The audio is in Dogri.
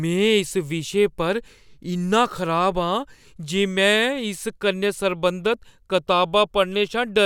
में इस विशे पर इन्ना खराब आं जे में इस कन्नै सरबंधत कताबा पढ़ने शा